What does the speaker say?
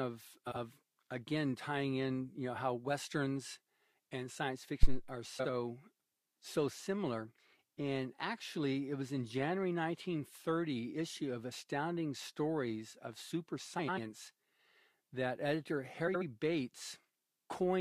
of of again tying in you know how westerns and science fiction are so so similar and actually it was in january 1930 issue of astounding stories of super science that editor harry bates coined